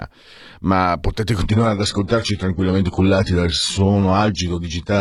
Ma potete continuare ad ascoltarci tranquillamente cullati dal suono algido digitale